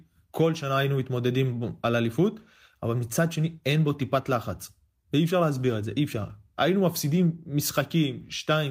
כל שנה היינו מתמודדים על אליפות, אבל מצד שני אין בו טיפת לחץ. ואי אפשר להסביר את זה, אי אפשר. היינו מפסידים משחקים, 2,